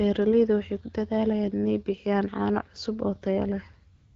Beeraleydu waxay ku dadaalaan inay bixiyaan caano cusub oo tayo leh.